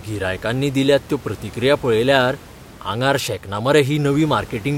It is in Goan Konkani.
गिरायकांनी दिल्यात त्यो प्रतिक्रिया पळयल्यार आंगार शेकना मरे ही नवी मार्केटिंग